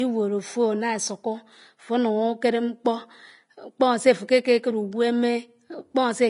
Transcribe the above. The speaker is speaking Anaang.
ínùòd áfò áná ásùkó áfò ánùn ákéré mkpó, mkpó séfo ké kékéré ùgwémé ákpómó sé